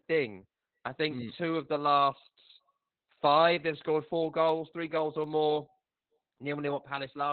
thing. I think mm. two of the last five, they've scored four goals, three goals or more. Nil nil at Palace last